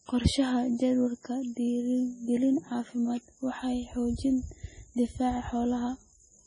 Qorshaynta jadwal daryeel caafimaad waxay xoojisaa difaaca xoolaha.